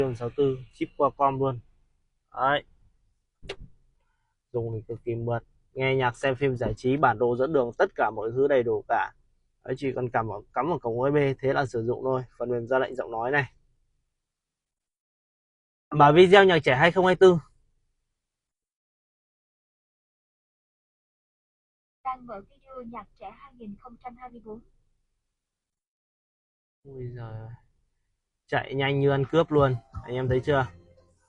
ROM 64 chip Qualcomm luôn đấy dùng thì cực kỳ mượt nghe nhạc xem phim giải trí bản đồ dẫn đường tất cả mọi thứ đầy đủ cả đấy, chỉ cần cắm vào, cắm vào cổng USB thế là sử dụng thôi phần mềm ra lệnh giọng nói này bản video nhạc trẻ 2024 đang mở video nhạc trẻ 2024. Ui giời Chạy nhanh như ăn cướp luôn. Anh em thấy chưa?